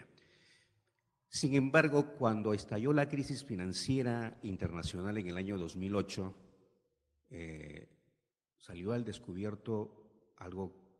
Sin embargo, cuando estalló la crisis financiera internacional en el año 2008, eh, salió al descubierto algo